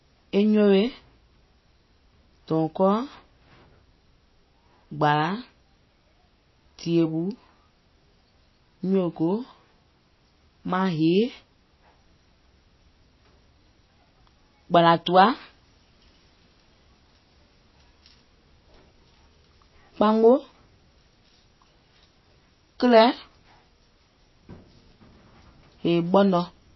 Nyòwe, dɔ̀ùŋkɔɔ, gbàlà, dìèɓù, nyòògoò, maŋ hèe, gbàlà tùwa, kpamò, kìlɛ̀, yèè ɓɔ̀nɔ.